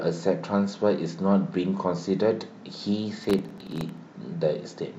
asset transfer is not being considered he said in the is statement